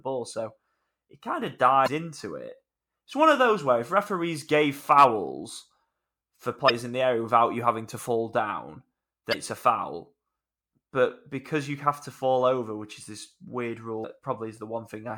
ball. So he kind of dives into it. It's one of those where if referees gave fouls for players in the area without you having to fall down, then it's a foul. But because you have to fall over, which is this weird rule that probably is the one thing I